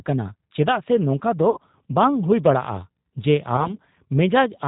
ᱟᱠᱟᱱᱟ ᱪᱮᱫᱟᱜ ᱥᱮ ᱱᱚᱝᱠᱟ ᱫᱚ ᱵᱟᱝ ᱦᱩᱭ ᱵᱟᱲᱟᱜᱼᱟ ᱡᱮ ᱟᱢ ᱢᱮᱡᱟᱡ